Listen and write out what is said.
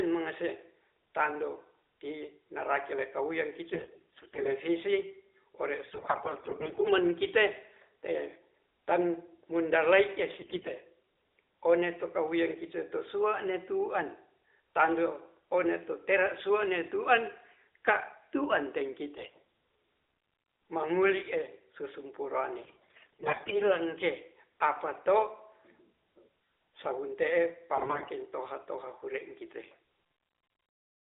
magase tando ti narakel le kauyen kite so televisi ore apatu ukuman kite tan mundalain esikite one kauyeng kite to sua ne tuan tando ine tera suan ne tuan ka' tuan neg kite manguli e susung purane na ilanke apato saun te'e pamake toha-toha hure'in kite